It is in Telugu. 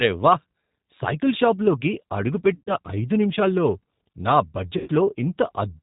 రే వాహ్! సైకిల్ షాపులోకి అడుగు పెట్టిన ఐదు నిమిషాల్లో నా బడ్జెట్లో ఇంత